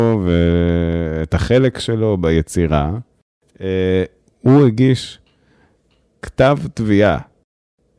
ואת החלק שלו ביצירה. אה, הוא הגיש כתב תביעה